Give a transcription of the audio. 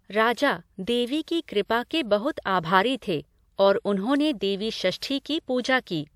राजा, देवी की कृपा के बहुत आभारी थे और उन्होंने देवी षष्ठी की पूजा की।